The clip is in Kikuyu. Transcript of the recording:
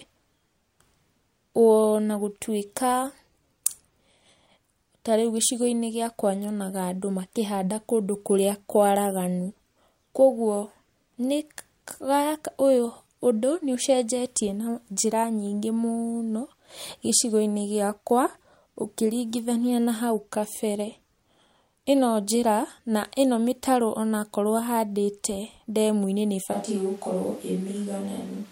ona gũtuĩka ta rĩu gĩcigo-inĩ giakwa nyonaga andũ makĩhanda kũndũ kũrĩa kwaraganu. Kogũo nĩgaka, ũyũ ũndũ nĩũcenjetie na njĩra nyingĩ mũno gĩcigo-inĩ giakwa ũkĩringĩthania na hau kabere, ino njĩra, na ĩno mitaro onakorwo ahandĩte ndemu-inĩ nĩbatiĩ gũkorwo ĩmĩigananu.